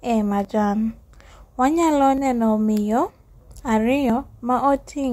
e majan. Wanyalo neno miyo ariyo maoting'o